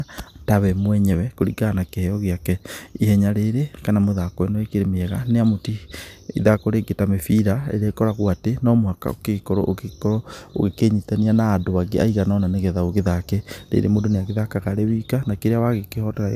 ta we mwenyewe kũringana na kĩheo gĩake. Ihenya rĩrĩ kana mũthako ũyũ nĩ ũkĩrĩ mwega nĩ amu ti ithako rĩngĩ ta mũbira rĩrĩa rĩkoragwo atĩ no mũhaka ũgĩkorwo ũgĩkĩnyitania na andũ angĩ aigana ũna nĩ getha ũgĩthake. Rĩrĩ mũndũ nĩ agĩthakaga arĩ wika, na kĩrĩa wagĩkĩhotana